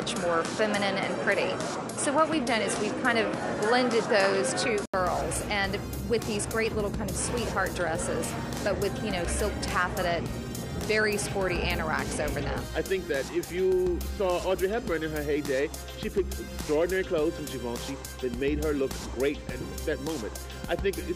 much more feminine and pretty. So what we've done is we've kind of blended those two girls, and with these great little kind of sweetheart dresses, but with, you know, silk taffeta very sporty anoraks over them. I think that if you saw Audrey Hepburn in her heyday, she picked extraordinary clothes from Givenchy that made her look great at that moment. I think it's